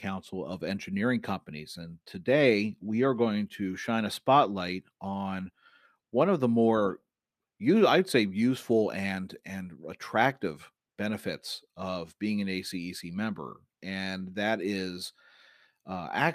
Council of Engineering Companies. And today we are going to shine a spotlight on one of the more, I'd say, useful and, and attractive benefits of being an ACEC member, and that is uh,